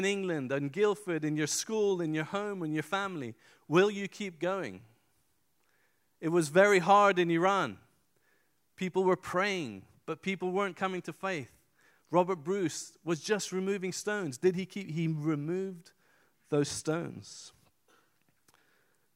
England, in Guildford, in your school, in your home, in your family. Will you keep going? It was very hard in Iran. People were praying, but people weren't coming to faith. Robert Bruce was just removing stones. Did he keep? He removed those stones.